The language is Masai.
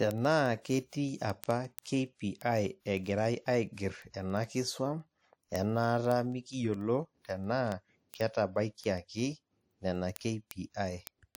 Tenaa ketii apa KPI egirai aigerr ena kisuam enaata mikiyolo tenaa ketabaikiaki nena KPI.